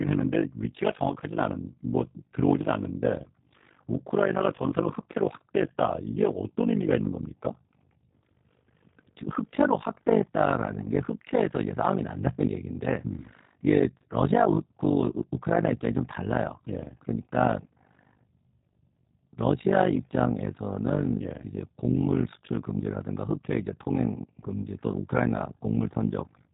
했는데 위치가 정확하진 않은 뭐 들어오진 않는데 우크라이나가 전선을 흑해로 확대했다. 이게 어떤 의미가 있는 겁니까? 흑해로 확대했다라는 게 흑해에서 이제 싸움이 난다는 얘기인데 음. 이게 러시아 그 우크라이나 입장이 좀 달라요. 예. 그러니까 러시아 입장에서는 예. 이제 곡물 수출 금지라든가 흑해 이제 통행 금지 또는 우크라이나 곡물 선적